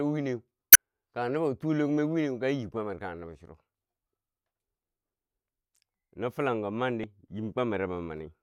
wineu, kaghe nobo wo tulokume wineu kanyi kwamer kaghe nubo churo no filango man di, yim kwamerem bo mani